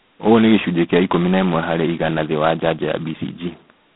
Ũũ nĩ gĩcunjĩ kĩa ikũmi na ĩmwe harĩ igana thĩ wa njanjo ya BCG